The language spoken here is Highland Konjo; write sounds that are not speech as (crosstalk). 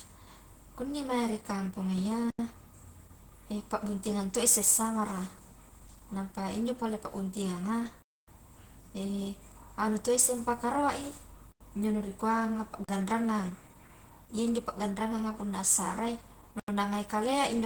Kunni mai ri kamponga iya e pabuntingang toi isse samara nampa iya njo pole pa buntinganga, (hesitation) anu to isse pakaroa i, njo nu rikuanga paganrangang, iya njo paganranganga punna assarai nu nangai kalea i injo